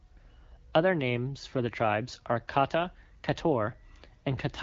Other names for the tribes are "Kata", "Kator" and